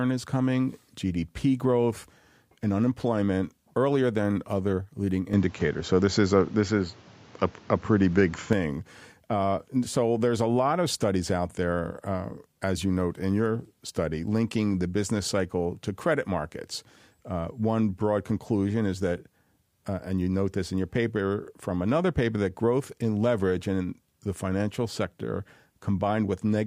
is coming, GDP growth, and unemployment earlier than other leading indicators. So this is a this is a, a pretty big thing. Uh, so there's a lot of studies out there, uh, as you note in your study, linking the business cycle to credit markets. Uh, one broad conclusion is that uh, and you note this in your paper from another paper, that growth in leverage in the financial sector combined with